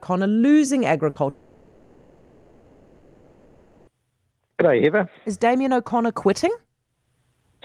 O'Connor losing agriculture. G'day, Heather. Is Damien O'Connor quitting?